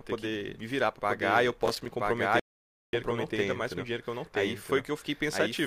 ter que me virar para poder pagar e eu posso me comprometer dinheiro que eu não tenho, entendeu? Aí foi que eu fiquei pensativo.